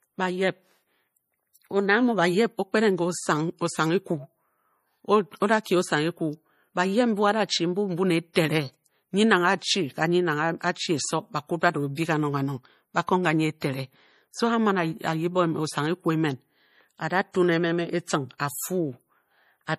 bayep one anw bayep o-kpedeng ke osang, osang ekwu, o-da kie osang ekwu bayep mbu da du mbu bu ne etere, nyi nang achi ganyi nang a-chi eso bakwud ba da o byi kanong kanong ba kong ganyi etere so a a man a yip osang ekwe e-man a da tuun etcing a-fwu,